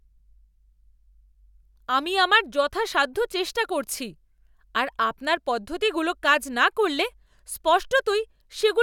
আমি আমার যথাসাধ্য চেষ্টা করছি, আর আপনার পদ্ধতিগুলো কাজ না করলে স্পষ্টতই সেগুলোতে